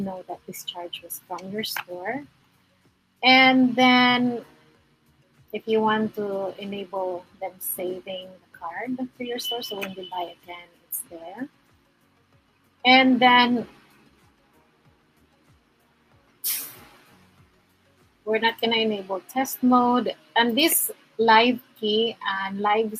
know that this charge was from your store. And then if you want to enable them saving the card to your store, so when they buy again, it's there. And then we're not gonna enable test mode and this live key and live